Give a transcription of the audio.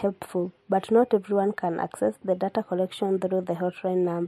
helpful, but not everyone can access the data collected through the hotline numbers.